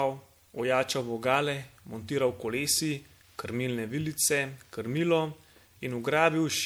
ojačal vogale, montiral kolesi, krmilne vilice, krmilo in vgradil